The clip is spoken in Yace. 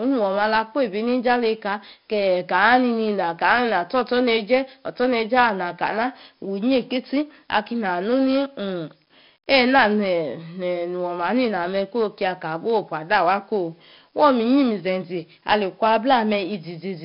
nu woma ala kpeibi ninja leika? Kekanei ni na kam nei naa tchor otchoneje? Otchor neija ma kana. Wu yri kesi akei na nu nii inng eina niwoma na iname ke akooraba wopu adawa ko womi yri minzeze ali kwaabla me izizi